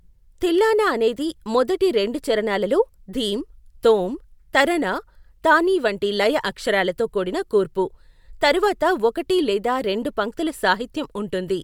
థిల్లానా అనేది మొదటి రెండు చరణాలలో ధీమ్, థోమ్, తరానా, థాని వంటి లయ అక్షరాలతో కూడిన కూర్పు, తరువాత ఒకటి లేదా రెండు పంక్తుల సాహిత్యం ఉంటుంది.